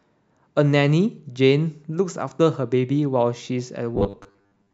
a Danny Jane looks after her baby while she is at work